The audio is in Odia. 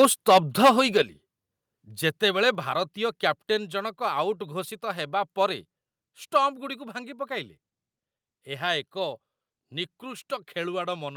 ସ୍ତବ୍ଧ ହୋଇଗଲି, ଯେତେବେଳେ ଭାରତୀୟ କ୍ୟାପ୍ଟେନ ଜଣକ ଆଉଟ୍ ଘୋଷିତ ହେବା ପରେ ଷ୍ଟମ୍ପଗୁଡ଼ିକୁ ଭାଙ୍ଗିପକାଇଲେ, ଏହା ଏକ ନିକୃଷ୍ଟ ଖେଳୁଆଡ଼